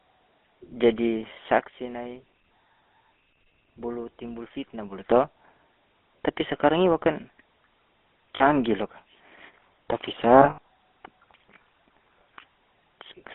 Jadi saksi nai bolu timbul fitna bolu to. tapi sakarang niwakan canggi loka tapi sa